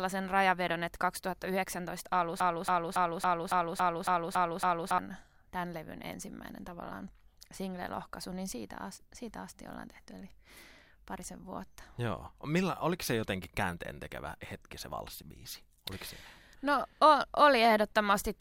sellaisen rajavedon, että 2019 alus tämän, tämän levyn ensimmäinen tavallaan single-lohkaisu, niin siitä, as, siitä asti ollaan tehty, eli parisen vuotta. Joo. Millä, oliko se jotenkin käänteen tekevä hetki se valssibiisi? Oliko se? No o- oli ehdottomasti,